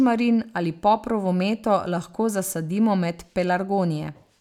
Rožmarin ali poprovo meto lahko zasadimo med pelargonije.